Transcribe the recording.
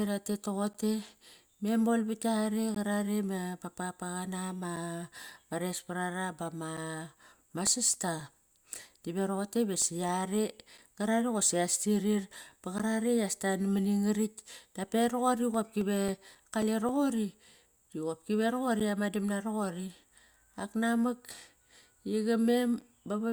rat tet toqote me mol vat tare qarare me papa qana ma resparaqa bama sasta dive roqote ivasi yare. Qarare qosias ti rir, ba qarane as nam mani nga rakt, dape roqori qopki ve kale roqori roqori diaqopki va roqori ma dam na roqori. Ak namak iqa mem ba